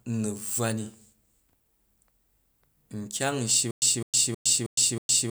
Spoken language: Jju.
nu bvwa ni, nkyang n shyi